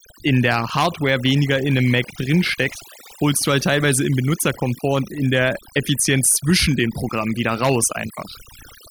in der Hardware weniger in einem Mac drinsteckt, holst du halt teilweise im Benutzerkomfort und in der Effizienz zwischen den Programmen wieder raus einfach.